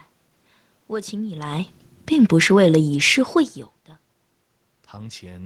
我请你来，并不是为了以示会友的。”堂前